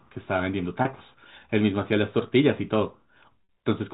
que estaba vendiendo tacos. Él mismo hacía las tortillas y todo. Entonces